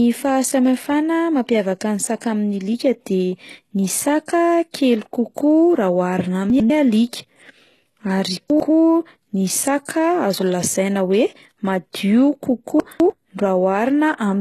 fahasamihafana mampiavaka ny saka amin'ny alika de ny saka kely kokoa raha oharina amin'ny alika, ary koa ny saka azo lazaina hoe madio kokoa raha oharina